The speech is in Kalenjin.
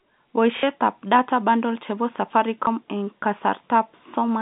Boishetab data bundle chebo Safaricom eng kasartab